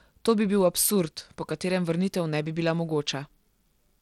To bi bil absurd, po katerem vrnitev ne bi bila mogoča.